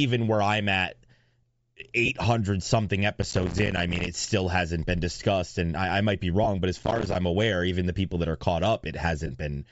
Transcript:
even where I'm at 800 something episodes in, I mean, it still hasn't been discussed. And I, I, might be wrong, but as far as I'm aware, even the people that are caught up, it hasn't been